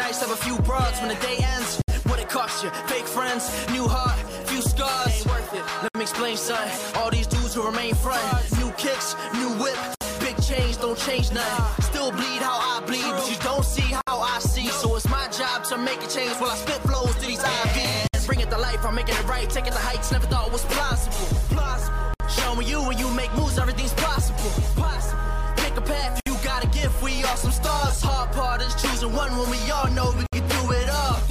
nice have a few broads. When the day ends, what it cost you? Fake friends, new heart, few scars. Ain't worth it. Let me explain, son. All these dudes who remain front. New kicks, new whip. Big change, don't change nothing. Still bleed how I bleed, but you don't see how I see. So it's my job to make a change while I spit flows to these IVs. Bring it to life, I'm making it right. Take it to heights, never thought was possible. Plausible. Showing you when you make moves, everything's possible. Possible lost some stars. Hard part is choosing one when we all know we can do it all.